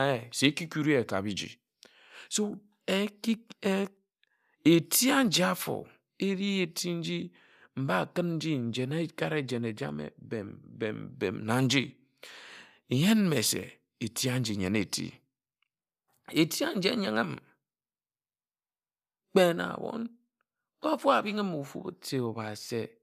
ye se eki kuri ye ka biji eti aji áfo eri eti nji mba kun nji njena ekad ejen ejame bem bem bem na nji nyin me se eti eji nyen eti eti aji enyan̄ am kpe na abon wud mfo abin̄ ghim na ofu se obha se